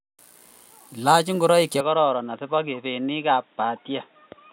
Ilaach ngoroik che kororon asikebe kap gogo.